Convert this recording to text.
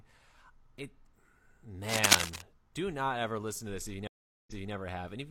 It, man, do not ever listen to this if you never have, and if